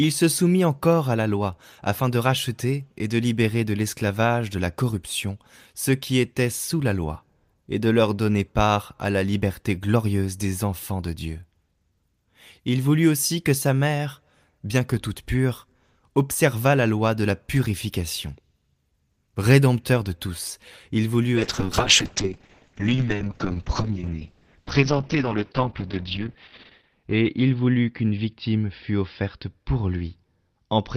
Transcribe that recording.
Il se soumit encore à la loi, afin de racheter et de libérer de l'esclavage de la corruption ceux qui étaient sous la loi, et de leur donner part à la liberté glorieuse des enfants de Dieu. Il voulut aussi que sa mère, bien que toute pure, observa la loi de la purification. Rédempteur de tous, il voulut être racheté lui-même comme premier-né, présenté dans le temple de Dieu, et il voulut qu'une victime fût offerte pour lui, en